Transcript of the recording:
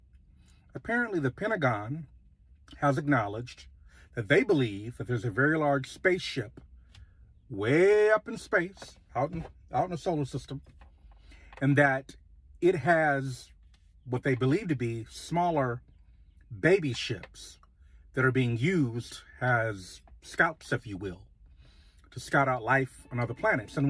Apparently, the Pentagon has acknowledged that they believe that there's a very large spaceship way up in space, out in, out in the solar system, and that it has what they believe to be smaller baby ships that are being used as scouts, if you will, to scout out life on other planets. And